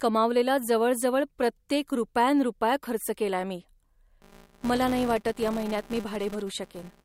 कमावलेला जवळजवळ प्रत्येक रुपया न रुपया खर्च केलाय मी. मला नाही वाटत या महिन्यात मी भाडे भरू शकेन.